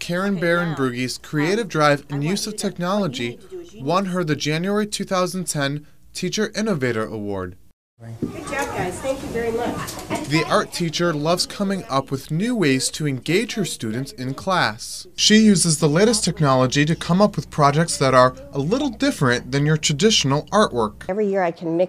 Karen Barenbrugge's creative drive and use of technology won her the January 2010 Teacher Innovator Award. Good job, guys. Thank you very much. The art teacher loves coming up with new ways to engage her students in class. She uses the latest technology to come up with projects that are a little different than your traditional artwork. Every year I can mix